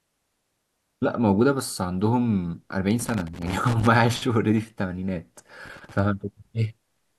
لا موجودة بس عندهم 40 سنة يعني هم عاشوا اوريدي في الثمانينات فاهم الفكرة؟ إيه؟